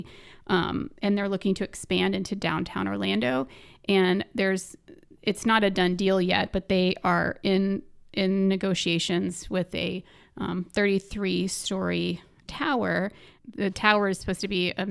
Um, and they're looking to expand into downtown Orlando. And there's, it's not a done deal yet, but they are in in negotiations with a um, 33 story tower. The tower is supposed to be a